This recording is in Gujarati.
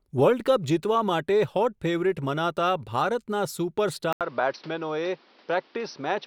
વર્લ્ડ કપ જીતવા માટે હોટફેવરિટ મનાતા ભારતના સુપરસ્ટાર બેટ્સમેનોએ પ્રેક્ટિસ